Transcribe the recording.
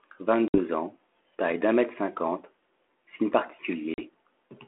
— vingt-deux ans, — taille d'un mètre cinquante ; signes particuliers …